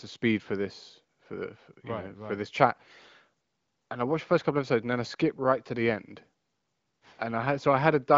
to speed for this for the for, right, know, right. for this chat. And I watched the first couple of episodes, and then I skip right to the end and I had, so I had a